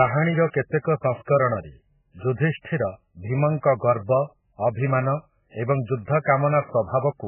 କାହାଣୀର କେତେକ ସଂସ୍କରଣରେ, ଯୁଧିଷ୍ଠିର ଭୀମଙ୍କ ଗର୍ବ, ଅଭିମାନ, ଏବଂ ଯୁଦ୍ଧକାମନା ସ୍ୱଭାବକୁ